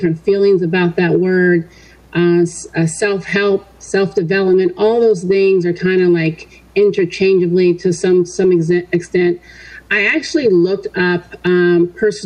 different feelings about that word uh, uh, self help, self development, all those things are kind of like interchangeably to some some ex extent. I actually looked up um, personal